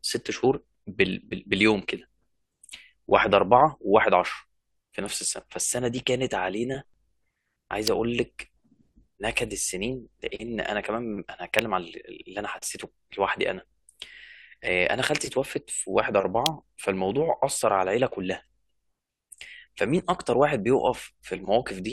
ست شهور بال... بال... باليوم كده واحد أربعة وواحد عشرة في نفس السنه فالسنه دي كانت علينا عايز اقول لك نكد السنين لان انا كمان انا هتكلم عن اللي انا حسيته لوحدي انا آه، انا خالتي توفت في واحد أربعة فالموضوع اثر على العيله كلها فمين اكتر واحد بيقف في المواقف دي